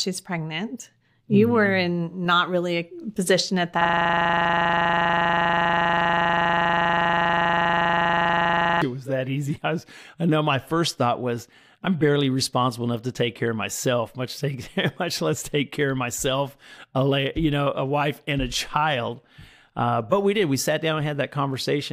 she's pregnant. You mm-hmm. were in not really a position at that it was that easy. I was I know my first thought was I'm barely responsible enough to take care of myself. Much take much less take care of myself, a you know, a wife and a child. Uh, but we did. We sat down and had that conversation.